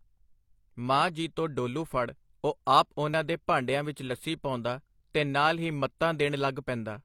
ਮਾਂ ਜੀ ਤੋਂ ਡੋਲੂ ਫੜ ਉਹ ਆਪ ਉਨ੍ਹਾਂ ਦੇ ਭਾਂਡਿਆਂ ਵਿੱਚ ਲੱਸੀ ਪਾਉਂਦਾ ਤੇ ਨਾਲ ਹੀ ਮੱਤਾਂ ਦੇਣ ਲੱਗ ਪੈਂਦਾ.